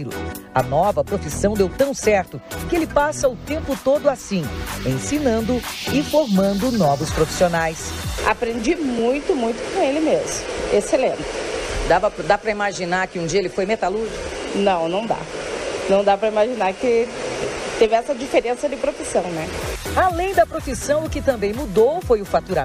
A nova profissão deu tão certo que ele passa o tempo todo assim, ensinando e formando novos profissionais. Aprendi muito, muito com ele mesmo. Excelente. Dava, dá para imaginar que um dia ele foi metalúrgico? Não, não dá. Não dá para imaginar que teve essa diferença de profissão, né? Além da profissão, o que também mudou foi o